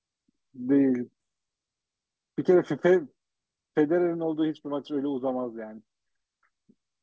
Değil, Bir kere fe- Federer'in olduğu hiçbir maç öyle uzamaz yani.